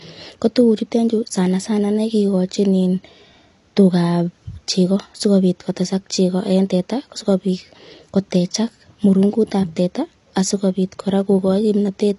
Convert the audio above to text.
ko tukuchuton chuu sana sana ineii kikochin iin tukaab chekoo sikobiit kotesak chekoo en tetaa sikobiit kotechak murungutab tetaa sikobiit kora kokochi kimnotet